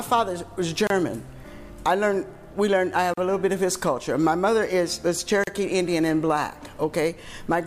father was German. I learned we learned I have a little bit of his culture. My mother is Cherokee Indian and black. Okay, my